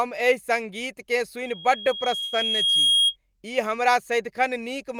एहि सङ्गीतकेँ सुनि बड्ड प्रसन्न छी। ई हमरा सदिखन नीक